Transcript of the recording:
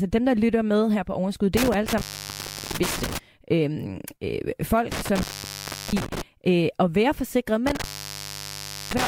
dem, der lytter med her på Overskud, det øhm, øh, folk, øh, at være forsikret, men